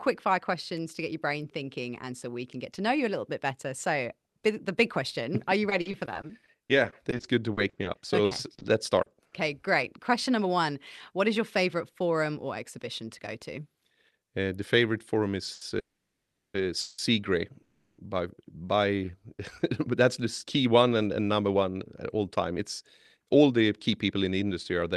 quick fire questions to get your brain thinking. And so we can get to know you a little bit better. So, the big question are you ready for them? Yeah, it's good to wake me up. So okay. s- let's start. Okay, great. Question number one What is your favorite forum or exhibition to go to? Uh, the favorite forum is uh, CIGRE by by, but that's the key one and, and number one at all time. It's all the key people in the industry are